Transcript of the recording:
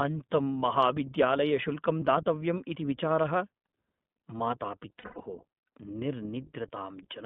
महाविद्यालयशुल्कं दातव्यम् इति विचारः मातापित्रोः निर्निद्रतां